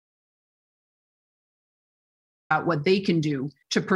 have about what they can do to